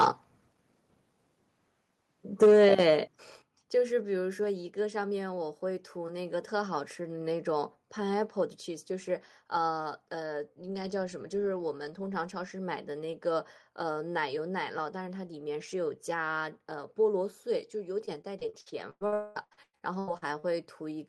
对，就是比如说一个上面我会涂那个特好吃的那种 pineapple 的 cheese，就是呃呃，应该叫什么？就是我们通常超市买的那个呃奶油奶酪，但是它里面是有加呃菠萝碎，就有点带点甜味的。然后我还会涂一